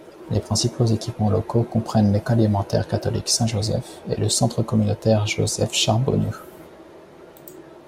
Les principaux équipements locaux comprennent l'école élémentaire catholique Saint-Joseph et le Centre communautaire Joseph-Charbonneau.